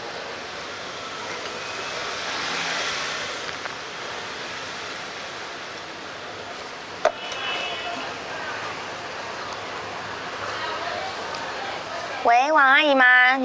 喂，王阿姨吗？你